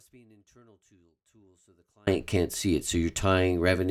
must client can't see it. So you're tying revenues